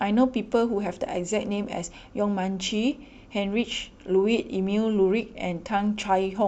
I know people who have the exact name as Yong Mun Chee Heinrich Ludwig Emil Luering and Tung Chye